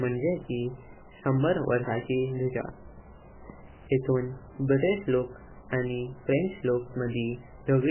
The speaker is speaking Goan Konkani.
मणजे की शांबर वर्षाची जुजा। हितून ब्रिटिश लोकान आनी फ्रेंच लोकान मदी झगडी